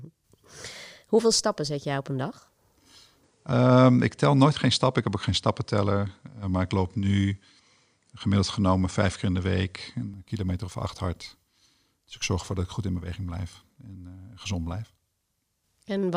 Hoeveel stappen zet jij op een dag? Ehm, ik tel nooit geen stappen. Ik heb ook geen stappenteller. Eh, maar ik loop nu gemiddeld genomen vijf keer in de week een kilometer of acht hard. Dus ik zorg ervoor dat ik goed in beweging blijf en gezond blijf. En